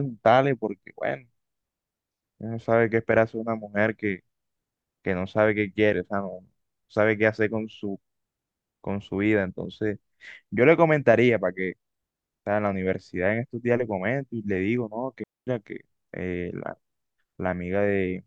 preguntarle porque, bueno, uno no sabe qué esperarse de una mujer que, que no sabe qué quiere, o sea, no no sabe qué hacer con su, con su vida, entonces, yo le comentaría para que, o sea, en la universidad en estos días le comento y le digo, no, que mira, que... eh, la amiga de,